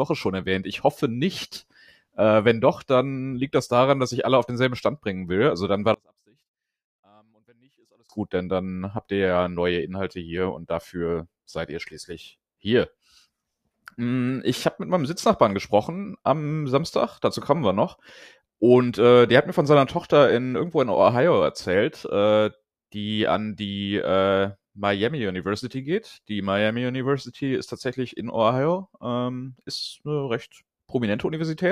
Woche schon erwähnt. Ich hoffe nicht. Äh, wenn doch, dann liegt das daran, dass ich alle auf denselben Stand bringen will. Also dann war das Absicht. Ähm, und wenn nicht, ist alles gut, denn dann habt ihr ja neue Inhalte hier und dafür seid ihr schließlich hier. Mm, ich habe mit meinem Sitznachbarn gesprochen am Samstag, dazu kommen wir noch. Und äh, der hat mir von seiner Tochter in irgendwo in Ohio erzählt, äh, die an die äh, Miami University geht. Die Miami University ist tatsächlich in Ohio, ähm, ist eine recht prominente Universität.